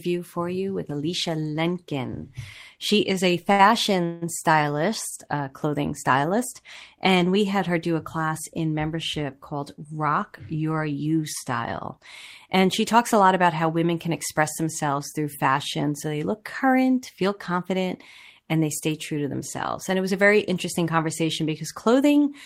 for you with Alicia Lenkin. She is a fashion stylist, a clothing stylist, and we had her do a class in membership called Rock Your You Style. And she talks a lot about how women can express themselves through fashion so they look current, feel confident, and they stay true to themselves. And it was a very interesting conversation because clothing